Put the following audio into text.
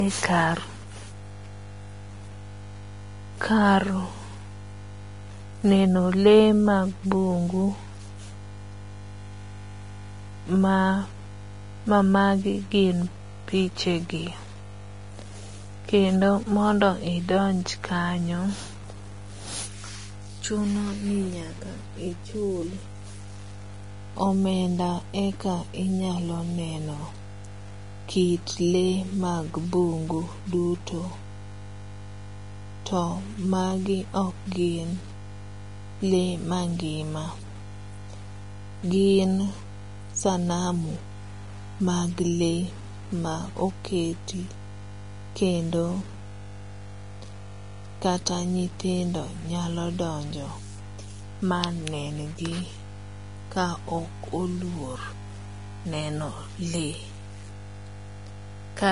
e kar neno le mag bungu ma magi gin piche gi. Kendo mondo idonj kanyo chuno ni nyaka ichul omenda eka inyalo neno kit le mag bungu duto to magi ok gin le mangima. Gin sanamu mag le ma oketi kendo kata nyithindo nyalo donjo ma nengi ka ok oluor neno le.